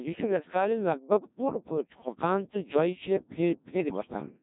یہ چھُ رٮ۪تہٕ کالہِ لگ بگ پوٗرٕ پٲٹھہِ ہۄکھان، تہٕ جۄ٘یہ چھےٚ پھیرِ پھیرِ وسان ۔